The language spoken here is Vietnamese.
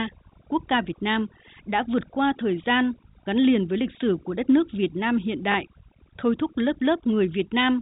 quốc ca Việt Nam đã vượt qua thời gian, gắn liền với lịch sử của đất nước Việt Nam hiện đại, thôi thúc lớp lớp người Việt Nam